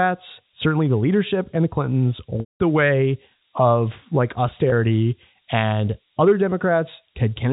certainly the leadership and the Clintons went the way of like austerity and other Democrats, Ted